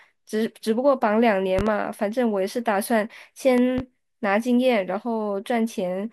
只只不过绑两年嘛，反正我也是打算先。拿经验，然后赚钱，